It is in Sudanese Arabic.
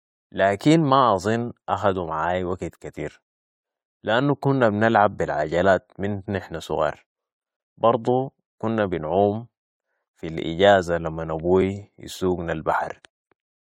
لكن ما اظن اخدوا معاي وقت كتير، لانو كنا بنلعب بي العجلات من نحن سغار، برضو كنا بنعوم في الإجازة لمن ابوي يسوقنا البحر.